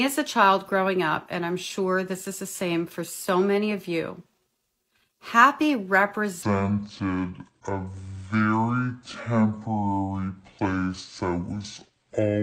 as a child growing up, and I'm sure this is the same for so many of you, Happy represented a very temporary place that was